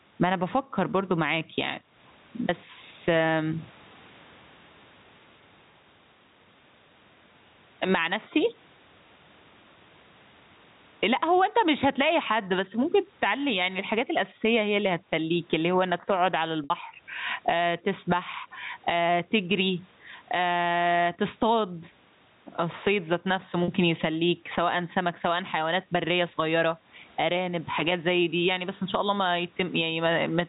ما انا بفكر برضو معاك يعني بس آم، مع نفسي لا هو انت مش هتلاقي حد بس ممكن تعلي يعني الحاجات الاساسيه هي اللي هتسليك اللي هو انك تقعد على البحر آه، تسبح آه، تجري آه، تصطاد الصيد ذات نفسه ممكن يسليك سواء سمك سواء حيوانات بريه صغيره ارانب حاجات زي دي يعني بس ان شاء الله ما يتم يعني ما, ما